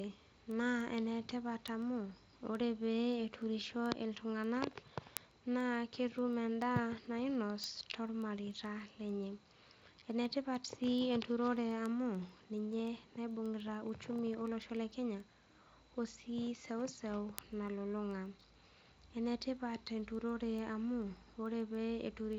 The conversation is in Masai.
naa ene tipat amu ore pee eturisho iltung'anak naa ketum endaa nainos tormareita lenye. Ene tipat sii enturore amu ninye naibung'ita uchumi olosho le Kenya oo sii iseuseu nalulung'a. Ene tipat enturore amu ore pee eturisho